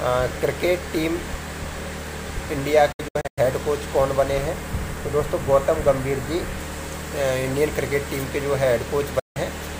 cricket team India के जो है हेड कोच कौन बने हैं तो दोस्तों गौतम गंभीर जी इंडियन क्रिकेट टीम के जो है हेड कोच हैं